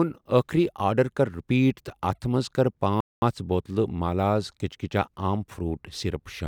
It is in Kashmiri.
أٔخری آرڈر کر رِپیٖٹ تہٕ اتھ مَنٛز کر پانژھ بوتلہٕ مالاز کچچا آم فرٛوٗٹ سِرپ